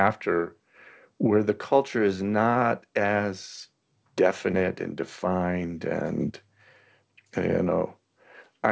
after, where the culture is not as definite and defined and, you know, I